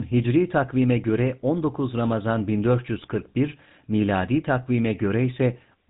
Hicri takvime göre 19 Ramazan 1441, miladi takvime göre ise